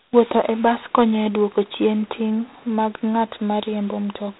Wuotho e bas konyo e duoko chien ting' mag ng'at ma riembo mtoka.